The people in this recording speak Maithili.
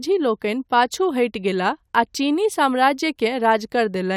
लोकनि पाछू हटि गेल आ चीनी साम्राज्यकेँ राजकर देलनि।